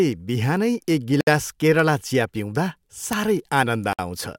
बिहानै एक गिलास केरला चिया पिउँदा साह्रै आनन्द आउँछ।